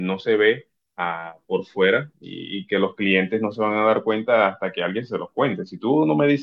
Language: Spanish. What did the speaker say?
no se ve ah, por fuera y, y que los clientes no se van a dar cuenta hasta que alguien se los cuente. Si tú no me dices